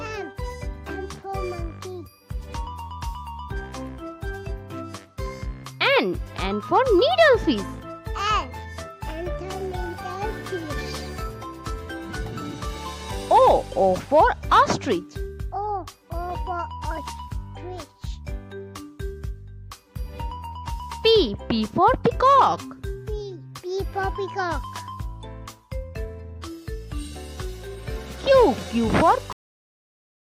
M. M for monkey. N. N for needlefish. N. for needlefish. O. O for ostrich. P. for peacock. P. P for peacock. Q. Q for